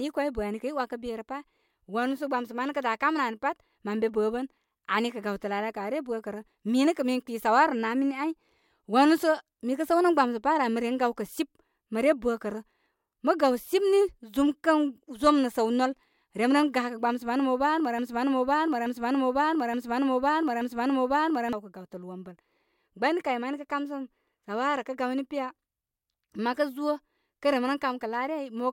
i kaw i bə ani kəy 'wakə be rə pā. wanu sə gbamsə manə kə da kamrə ani pat mən be bə bən, ani kə gawtəl ali kə aa re bə kə' rə. Mi nə' kə min kpii shawara naa mini ai. wanu sə miikə səw nə gbamsə pa rə an mi ren gawkə sip- mi re bəkə rə. mə gaw sip ni, zum kə zom nə səw nwal, rem ren gakəgbamsə matnə mo bə har mə ren gawkə gawtəl wombə. Gbani kay mani kə kam sə shawara kə gawni piya məkə zo kə remren kamkə' laare ai mo